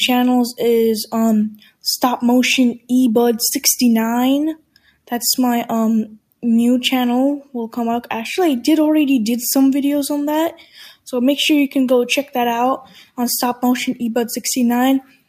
channels is um stop motion ebud 69. That's my um new channel will come out. Actually, I did already did some videos on that. So make sure you can go check that out on stop motion ebud 69.